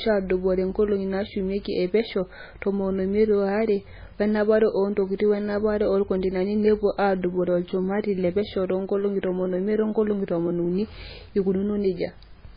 osho aadupore ngolongi naashumiaki e pesho tomon oimiet oree enapare oo ntokitin wenapare oolkontainani nepuo aadupore olchumati le pesho too ngolongi tomon omiet o ngolongi tomon unii ikununo nejia.